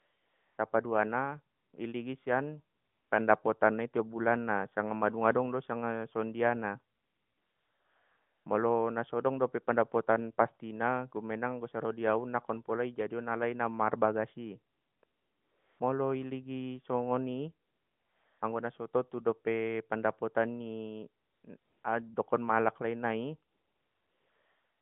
Sappadua na, iligin sian pandapotan nai tiap bulan na sanga mandung adong do sanga songondia na, molo nasoadaong dope pandapotan pastina um denggan saro di au nakkon pola i jadion alai na marbagas i, molo i ligin songoni, anggo na so tontu dope pandapotan ni dokon ma ni alak lai nai